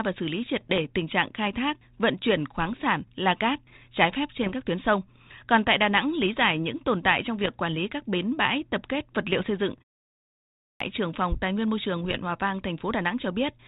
và xử lý triệt để tình trạng trạng khai thác, vận chuyển khoáng sản, là cát trái phép trên các tuyến sông. Còn tại Đà Nẵng, lý giải những tồn tại trong việc quản lý các bến bãi tập kết vật liệu xây dựng, Toại, trưởng phòng Tài nguyên Môi trường huyện Hòa Vang, thành phố Đà Nẵng cho biết,